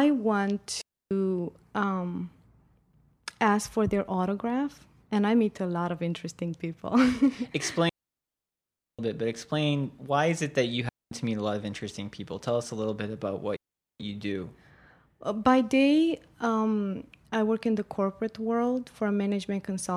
want to um, ask for their autograph. And I meet a lot of interesting people. explain, bit, but explain why is it that you to meet a lot of interesting people? Tell us a little bit about what, you do. Uh, by day, um, I work in the corporate world for a management consulting